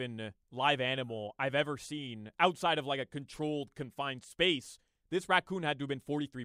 live animal I've ever seen outside of like a controlled, confined space. This raccoon had to have been 43